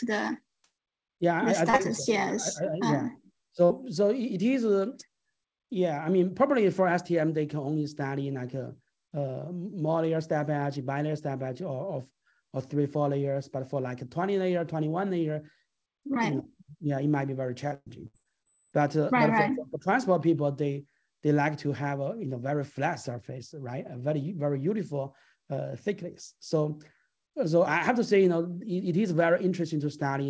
to the yeah the I, status. I, yes. I, yeah. Um, so so it is. Uh, yeah, I mean, probably for STM they can only study like a, a multi-layer step edge, bi-layer step edge, or of or three, four layers. But for like a twenty layer, twenty-one layer, right? You know, yeah, it might be very challenging. But, uh, right, but right. For, for, transport people, they they like to have a you know very flat surface, right? A very very beautiful uh, thickness. So so I have to say you know it, it is very interesting to study you